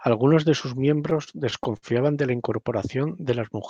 Algunos de sus miembros desconfiaban de la incorporación de las